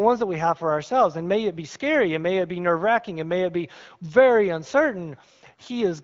ones that we have for ourselves. And may it be scary, and may it be nerve wracking, and may it be very uncertain. He is